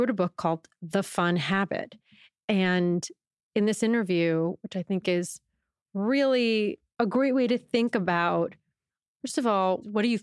wrote a book called The Fun Habit. And in this interview, which I think is really a great way to think about, first of all, what do you